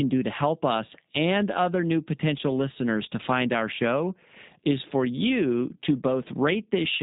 do to help us and other new potential listeners to find our show is for you to both rate this